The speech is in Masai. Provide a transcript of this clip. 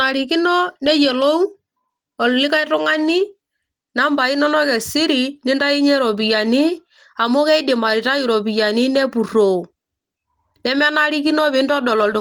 Menarikino neyiolou olikay tuing'ani nambai inonok e siri nintainyie iropiyiani amu keidim aitayu iropiani nepurroo nemenarikino nintodol